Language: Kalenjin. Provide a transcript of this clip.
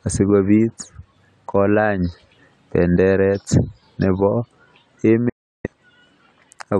asikopit kokany penderet nebo emet ak